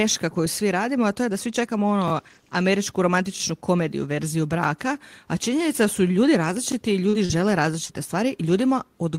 greška koju svi radimo, a to je da svi čekamo ono američku romantičnu komediju, verziju braka, a činjenica su ljudi različiti i ljudi žele različite stvari i ljudima